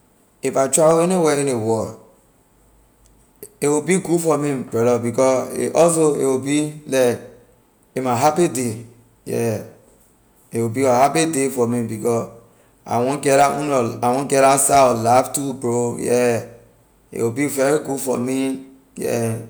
If I travel anywhere in ley world a will be good for me brother because a also a will be like like my happy day yeah it will be a happy day for me because I want get la owner I want get la side of life too bro yeah a will be very good for me yeah